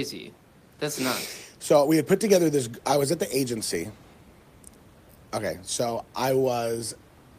crazy. That's nuts. So we had put together this. I was at the agency. Okay, so I was,